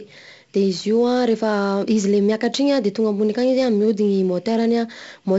de izy io an rehefa izy le miakatra iny an de tonga ambony akany izy an mihodina môternany an,